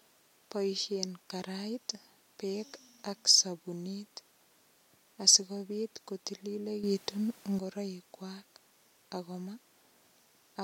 boisien karait, beek ak sapunit, asikobit kotililekitun ngoroikwak ako maa